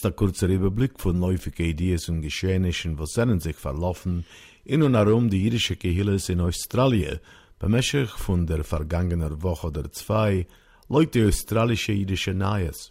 der kurze Überblick von läufigen Ideen und Geschehnissen, was seinen sich verlaufen in und herum die jüdische Kehilles in Australien. Bemäßig von der vergangenen Woche oder zwei läuft die australische jüdische Neues.